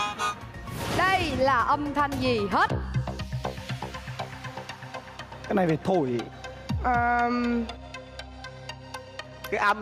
âm thanh gì hết cái này phải thổi um... cái âm